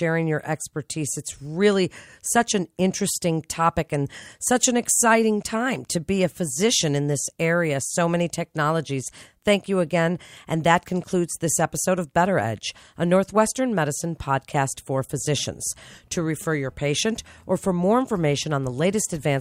sharing your expertise. It's really such an interesting topic and such an exciting time to be a physician in this area. So many technologies. Thank you again. And that concludes this episode of Better Edge, a Northwestern medicine podcast for physicians. To refer your patient or for more information on the latest advances